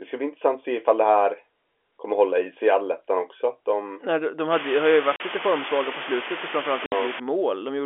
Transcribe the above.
ska bli intressant att se ifall det här kommer hålla i sig i allettan också. de... Nej, de hade, har ju varit lite formsvaga på slutet och framförallt inte ja. gjort mål. De